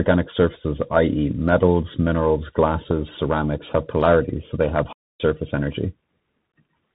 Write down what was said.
surfaces-i.e., metals, minerals, glasses, ceramics-have polarity so they have surface energy.